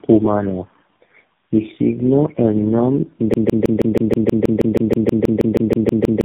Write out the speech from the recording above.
ho mano i signo en nom